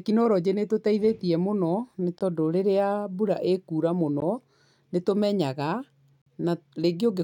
Tekinoronjĩ nĩ ĩtũteithĩtie mũno, nĩ tondũ rĩrĩa mbura ĩkuura mũno nĩ tũmenyaga, na rĩngĩ